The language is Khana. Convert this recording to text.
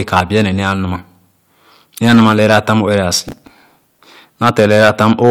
kaẽ biẽ ne nẽẽ ããnama nẽẽ ããnama leera tam o ere asi nate leera tam